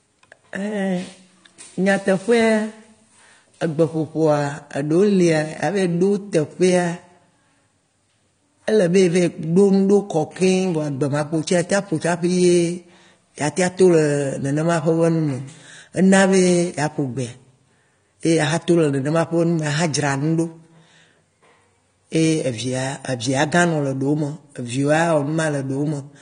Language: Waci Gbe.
Ein nyateƒea, egbeƒoƒoa eɖewo lia, yava yi ɖo eteƒea, ele be eva yi ɖo ŋɖewo kɔ keŋ voa gbema kpo ce ya taŋ ƒo tsaƒe yeee, ya tea to le nenema ƒe nu me. Ena be ya ƒo gbea, ye axa to le nenema ƒe nu me, adzra nu ɖo, ye evi agã nɔ le ɖowo me, evi awɔ numa le ɖewo me.